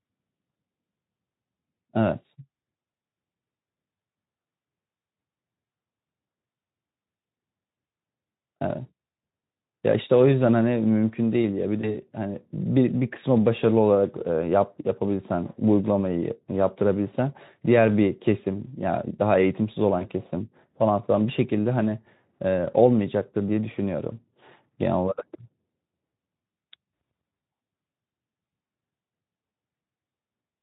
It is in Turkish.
evet, evet. Ya işte o yüzden hani mümkün değil ya. Bir de hani bir, bir kısmı başarılı olarak e, yap, yapabilsen, bu uygulamayı yaptırabilsen diğer bir kesim ya daha eğitimsiz olan kesim falan filan bir şekilde hani e, olmayacaktır diye düşünüyorum genel olarak.